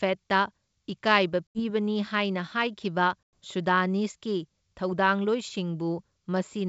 ꯄ꯭ꯔꯣꯐꯦꯠꯇ ꯏꯀꯥꯏꯕ ꯄꯤꯕꯅꯤ ꯍꯥꯏꯅ ꯍꯥꯏꯈꯤꯕ ꯁꯨꯗꯥꯅꯤꯁꯒꯤ ꯊꯧꯗꯥꯡꯂꯣꯏꯁꯤꯡꯕꯨ ꯃꯁꯤꯅ